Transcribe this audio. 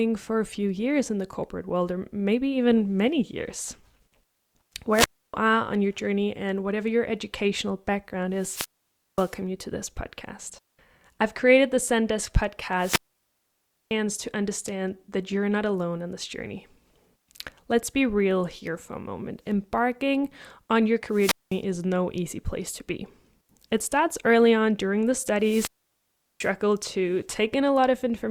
for a few years in the corporate world, or maybe even many years. are on your journey and whatever your educational background welcome you to this podcast. I've created the Zen Desk podcast chance to understand that you're not alone on this journey. Let's be real here for a moment. Embarking on your career is no easy place to be. It starts early on during the studies. struggle to take in a lot of